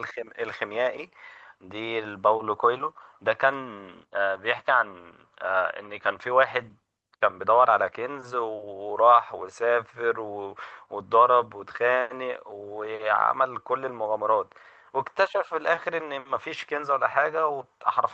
الخم... الخيميائي دي لباولو كويلو ده كان آه، بيحكي عن آه، ان كان في واحد كان بيدور على كنز وراح وسافر و... واتضرب واتخانق وعمل كل المغامرات واكتشف في الاخر ان مفيش كنز ولا حاجه وحرفيا